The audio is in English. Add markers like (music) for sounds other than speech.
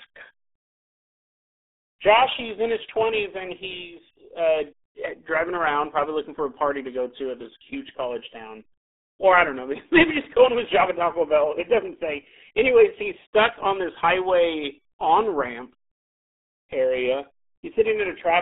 Josh, he's in his 20s and he's uh, driving around, probably looking for a party to go to at this huge college town or I don't know, (laughs) maybe just going to his job at Taco Bell. It doesn't say. Anyways, he's stuck on this highway on ramp area. He's sitting at a traffic